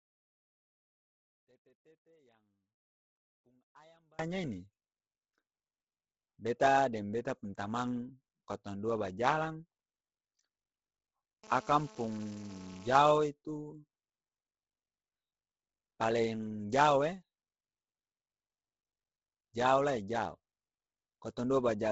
tete-tete yang pung ayam banya ini. Beta deng beta pung tamang, kotong dua bajalang, akang pung jaoh itu paleng jaoh e, jaoh lai jaoh. Katong dua bajalang